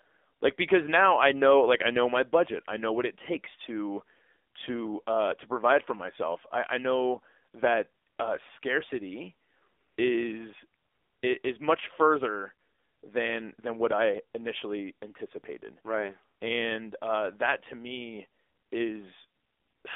Like because now I know like I know my budget. I know what it takes to to uh to provide for myself. I I know that uh, scarcity is is much further than than what I initially anticipated. Right. And uh, that to me is,